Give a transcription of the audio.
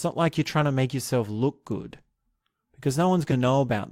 not like you're trying to make yourself look good because no one's going to know about